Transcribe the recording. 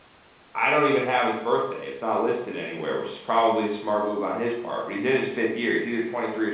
I don't even have his birthday. It's not listed anywhere, which is probably a smart move on his part, but he's in his fifth year. He's either 23 or